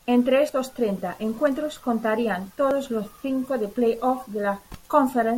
Entre estos treinta encuentros, contarían todos los cinco del play-off de la Conference